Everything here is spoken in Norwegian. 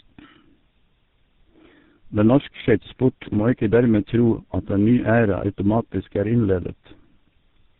Men norsk skøytesport må ikke dermed tro at en ny æra automatisk er innledet.